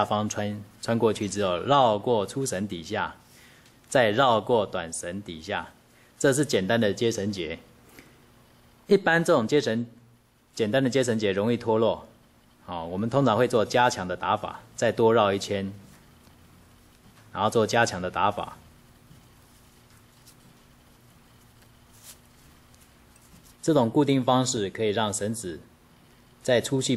方穿穿过去，之后绕过粗绳底下，再绕过短绳底下，这是简单的接绳结。一般这种接绳简单的接绳结容易脱落，好，我们通常会做加强的打法，再多绕一圈。然后做加强的打法，这种固定方式可以让绳子在粗细